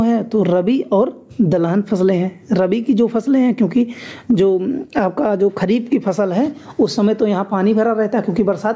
हैं तो रबी और दलहन फसलें हैं रबी की जो फसलें हैं क्योंकि जो आपका जो खरीफ की फसल है उस समय तो यहाँ पानी भरा रहता है क्योंकि बरसात